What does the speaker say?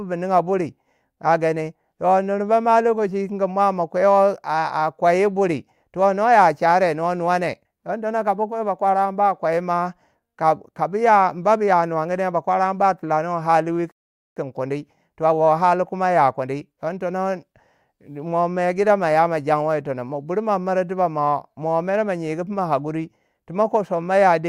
ba bi ningy buri kagani. Toh nurba mwa lokaci ka ba kwai bakwara ba kwai ma. ka- ka buya ba bu ya mwangune bkwara tilabirwai hali wu ya kundi. Toh wo hali ye ya kundi don tono bur ma miri tiba mo mere mo nyigu pima hakuri. Tu mo ko somma ya